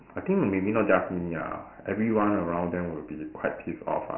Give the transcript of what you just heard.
I think maybe not just me ah everyone around them will be quite pissed off ah